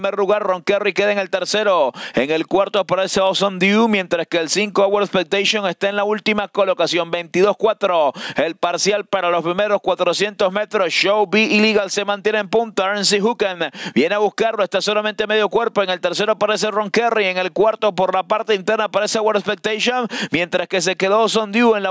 primer lugar. Ron Kerry queda en el tercero. En el cuarto aparece Awesome Dew. Mientras que el cinco Our Expectation está en la última colocación, 22-4. El parcial para los primeros 400 metros. Show B Illegal se mantiene en punta. Ernst Hooken viene a buscarlo, está solamente medio cuerpo. En el tercero aparece Ron Kerry, en el cuarto por la parte interna aparece World Expectation, mientras que se quedó Sondew en la